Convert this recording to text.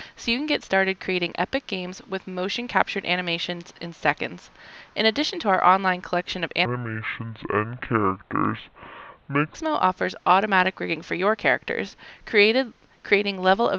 so you can get started creating epic games with motion captured animations in seconds. In addition to our online collection of animations and characters, Mixamo offers automatic rigging for your characters, created creating level of